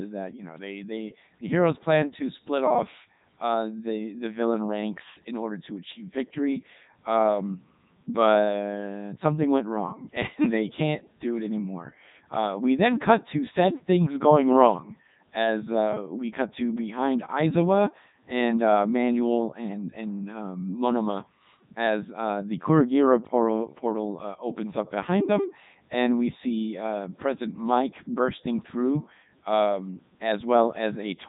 is that you know they they the heroes plan to split off uh, the the villain ranks in order to achieve victory, um, but something went wrong and they can't do it anymore. Uh, we then cut to said things going wrong as uh, we cut to behind Aizawa and uh, Manuel and and um, Monoma as uh, the Kurogiri portal, portal uh, opens up behind them, and we see uh, Present Mic bursting through, um, as well as a,